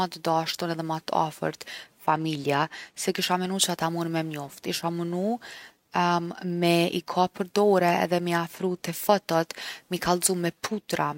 ma t’dashtun edhe ma t’afërt, familja, se kisha menu që ata munen me m’njoft. Isha munu me i kap për dore edhe me i afru te fotot, m’i kallzu me putra